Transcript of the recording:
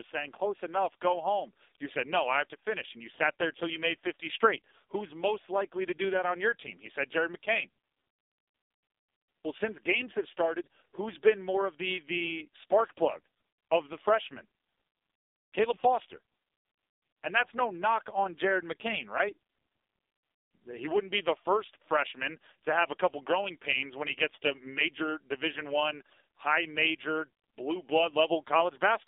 saying, close enough, go home. You said, no, I have to finish. And you sat there until you made 50 straight. Who's most likely to do that on your team? He said, Jared McCain. Well, since games have started, who's been more of the the spark plug of the freshman, Caleb Foster. And that's no knock on Jared McCain, right? He wouldn't be the first freshman to have a couple growing pains when he gets to major Division 1, high major, blue blood level college basketball.